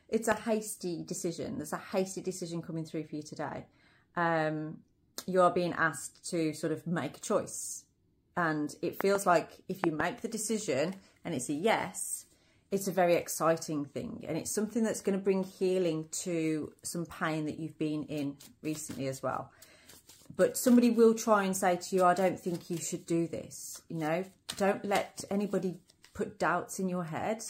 it's a hasty decision. There's a hasty decision coming through for you today. Um, you are being asked to sort of make a choice. And it feels like if you make the decision and it's a yes, it's a very exciting thing. And it's something that's going to bring healing to some pain that you've been in recently as well. But somebody will try and say to you, I don't think you should do this. You know, don't let anybody put doubts in your head.